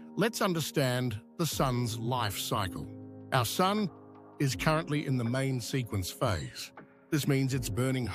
let's understand the sun's life cycle. Our sun is currently in the main sequence phase. This means it's burning